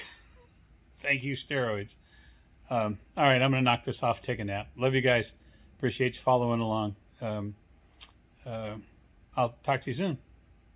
thank you, steroids. Um, all right, I'm going to knock this off, take a nap. Love you guys. Appreciate you following along. Um, uh, I'll talk to you soon.